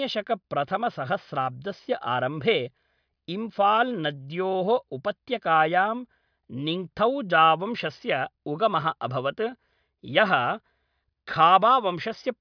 प्रथमसहस्राब्दस्य आरम्भे, इम्फाल् नद्योः उपत्यकायां, निङ्ग्थौजावंशस्य उगमः अभवत्, यः खाबावंशस्य